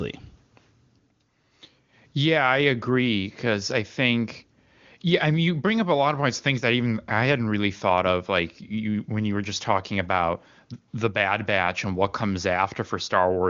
Yeah, I agree because I think yeah, I mean, you bring up a lot of points, things that even I hadn't really thought of, like you when you were just talking about the Bad Batch and what comes after for Star Wars